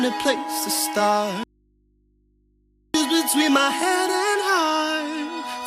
a place to start. choose between my head and heart?